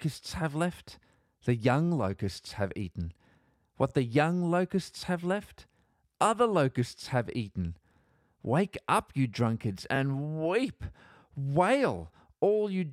locusts have left, the young locusts have eaten. What the young locusts have left, other locusts have eaten. Wake up, you drunkards, and weep! Wail, all you